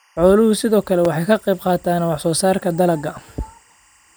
Xooluhu sidoo kale waxay ka qayb qaataan wax soo saarka dalagga.